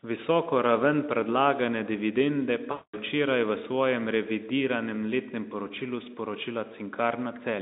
Visoko raven predlagane dividende pa včeraj v svojem revidiranem letnem poročilu sporočila Cinkarna Celje.